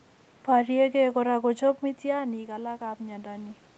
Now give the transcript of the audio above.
Borieke kora ko chop miitiyaaniinik alakap mnyando ni.